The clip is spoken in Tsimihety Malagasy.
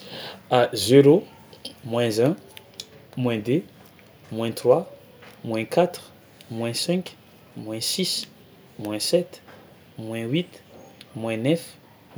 A zéro, moins un, moins deux, moins trois, moins quatre, moins cinq, moins six, moins sept, moins huit, moins neuf,